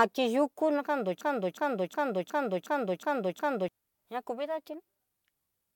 yukú nakandó ña kú vidatin,